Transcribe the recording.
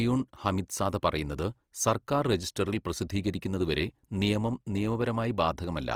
Hamidzada പറയുന്നത്, സർക്കാർ രജിസ്റ്ററിൽ പ്രസിദ്ധീകരിക്കുന്നതുവരെ നിയമം നിയമപരമായി ബാധകമല്ല,